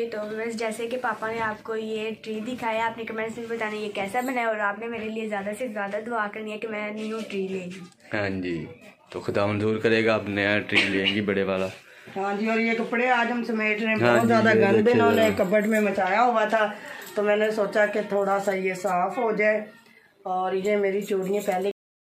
तो वर्स जैसे कि पापा ने आपको ये ट्री दिखाया आपने कमेंट्स में बताना ये कैसा बनाया और आपने मेरे लिए ज़्यादा से ज़्यादा दुआ करनी है कि मैं न्यू ट्री ले हाँ जी तो खुदा मंजूर करेगा आप नया ट्री लेंगी बड़े वाला हाँ जी और ये कपड़े आज हम समेट रहे हैं हाँ बहुत ज़्यादा गंद इन्होंने कपट में मचाया हुआ था तो मैंने सोचा कि थोड़ा सा ये साफ़ हो जाए और ये मेरी चूड़ियाँ पहले